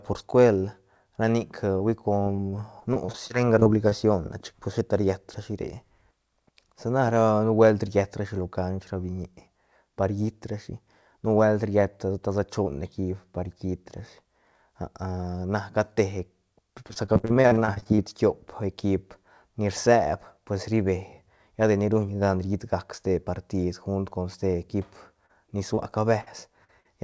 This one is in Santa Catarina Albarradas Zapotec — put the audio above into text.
por scuel ra nic hui com nu srenga ra obligación chic pues sheta riet rashi re sa na nubuelt riet rashi lo canch ra biñi par riit rashi nubuelt riet ta sa choon equip par quiit rashi na cad te sa ca primer na quiit tiop equip ni rseb pues ribe lla de ni ruñ gan riit gac ste partid gunt con ste equip sua cabes